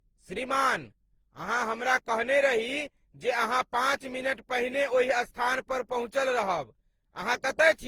श्रीमान, अहाँ हमरा कहने रही जे अहाँ पाँच मिनट पहिने ओहि स्थान पर पहुँचल रहब। अहाँ कतय छी?